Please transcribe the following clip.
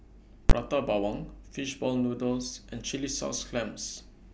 Prata Bawang Fish Ball Noodles and Chilli Sauce Clams